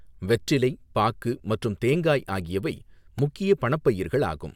வெற்றிலை, பாக்கு மற்றும் தேங்காய் ஆகியவை முக்கிய பணப் பயிர்களாகும்.